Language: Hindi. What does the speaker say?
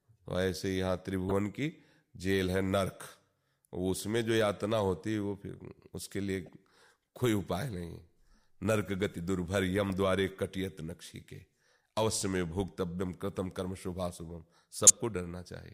ऐसे यहाँ त्रिभुवन की जेल है नर्क उसमें जो यातना होती है वो फिर उसके लिए कोई उपाय नहीं नरक गति दुर्भर यम द्वारे कटियत नक्शी के अवश्य में भोगतव्यम कृतम कर्म शुभा शुभम सबको डरना चाहिए